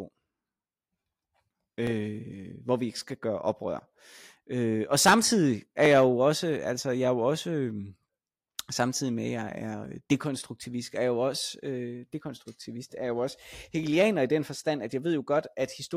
øh, hvor vi ikke skal gøre oprør. Øh, og samtidig er jeg jo også, altså jeg er jo også, øh, samtidig med at jeg er dekonstruktivist, er jeg jo også, øh, dekonstruktivist, er jeg jo også hegelianer i den forstand, at jeg ved jo godt, at